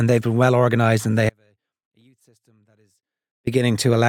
and they've been well organised, and they beginning to allow